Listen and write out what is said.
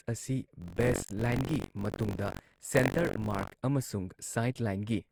ꯑꯁꯤ ꯕꯦꯁꯂꯥꯏꯟꯒꯤ ꯃꯇꯨꯡꯗ, ꯁꯦꯟꯇꯔ ꯃꯥꯔꯛ ꯑꯃꯁꯨꯡ ꯁꯥꯏꯗꯂꯥꯏꯟꯒꯤ